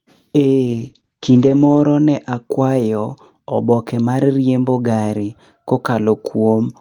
Eh, kinde moro ne akwayo oboke mar riembo gari kokalo kuom